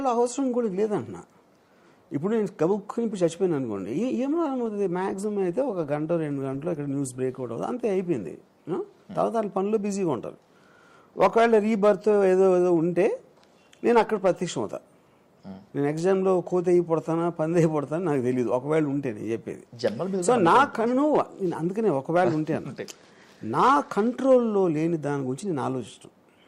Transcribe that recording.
అవసరం కూడా లేదంటున్నా ఇప్పుడు నేను కబుక్కుని చచ్చిపోయాను అనుకోండి ఏమో అవుతుంది మ్యాక్సిమం అయితే ఒక గంట రెండు గంటలు ఇక్కడ న్యూస్ బ్రేక్ అవుతుంది అంతే అయిపోయింది తర్వాత వాళ్ళ పనులు బిజీగా ఉంటారు ఒకవేళ రీబర్త్ ఏదో ఏదో ఉంటే నేను అక్కడ ప్రత్యక్షం అవుతా నేను ఎగ్జామ్లో కోత అయి పడతానా పంది అయి పడతానా నాకు తెలియదు ఒకవేళ ఉంటే నేను చెప్పేది సో నా కన్ను అందుకనే ఒకవేళ ఉంటే అంటే నా కంట్రోల్లో లేని దాని గురించి నేను ఆలోచిస్తాను